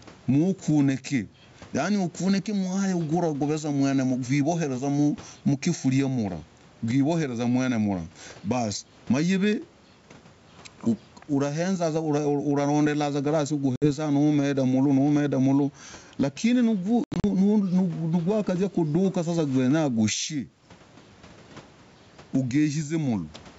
ma ukunik yani ukunik mwayaagulah hivoel vuzaa mwenevulah basi na hiv ulaezah vunzaah galaaa izupuu naumendaamloo vuzaa naumendaamloo naumendamloo lakini yakaduka sasa gwenya gushi ugeizeemoo.